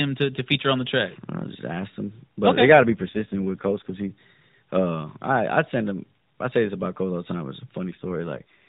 him to, to feature on the track? I just asked him, but okay. they got to be persistent with Coach because he, uh, I I send him. I say this about Coach all the time. It's a funny story. Like